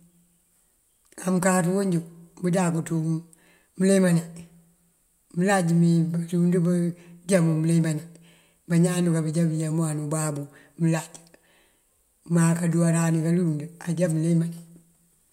Amënkáţ uwënju bunjáku ţun mëlemane mëláaj mí balund já mun mëlemane. Bañaan dunkee jank já nuwan ubabú mëláaj má kanduwarani kalund ajá mëlemane